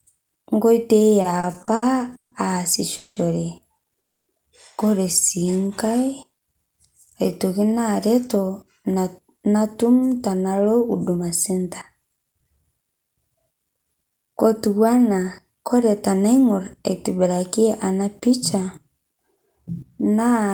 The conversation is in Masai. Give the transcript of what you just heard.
nkoitei eapaa aasishore kore sii ng'ai etoki naa retoo natum tanaloo huduma centre. Kotuwana kore tanaing'ur aitibiraki ana picha naa